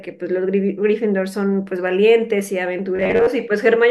que pues los Gry- Gryffindor son pues valientes y aventureros y pues Hermione